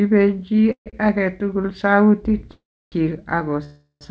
ipey chi age tugul sautik chik ako sa